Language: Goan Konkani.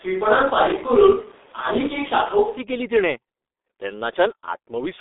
येसस्वीपणान फारीक करून आनीक एक शाखा उक्ती केली तिणे. तेन्नाच्यान आत्मविस्वास